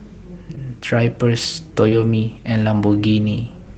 Drypers Toyomi and Lamborghini